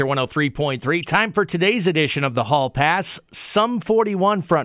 103.3. Time for today's edition of the Hall Pass. Sum 41